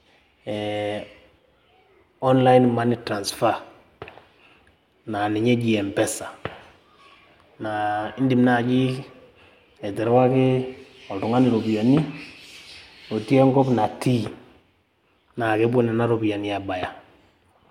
eh online money transfer naa ninye eji empesa naa idim naaji aterewaki oltungani iropiyani otii enkop natii naa kepuo Nena ropiyani aabaya